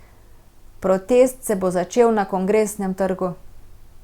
Protest se bo začel na Kongresnem trgu.